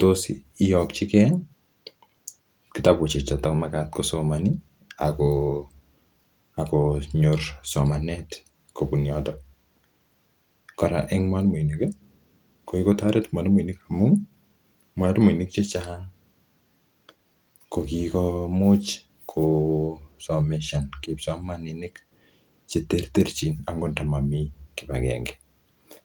kotos iyokchikei kitabusiek chotok magat kosomani, ako-akonyor somanet kobun yotok. Kora eng mwalimuinik, ko kikotoret mwalimuinik amu, mwalimuinik chechang kokikomuch kosomeshan kipsomaninik che terterchin, angot ndamamii kibagenge.